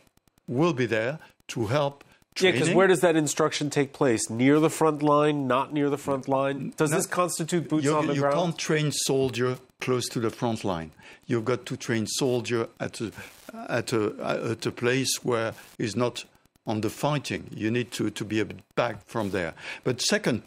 will be there to help Training? Yeah, because where does that instruction take place? Near the front line, not near the front line? Does this constitute boots on the you ground? You can't train soldier close to the front line. You've got to train soldier at a, at a, at a place where is not on the fighting. You need to, to be back from there. But second